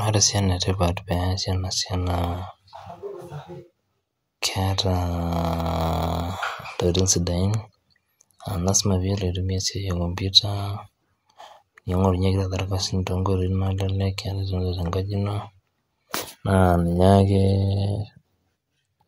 ore paa enetipat pee esi enasiai naa keeta intokitin sidain naa ilasima pee itumiyai kompuita, pee ing'orunyieki ilkasin too inkoitoi naleklek, naa ninyake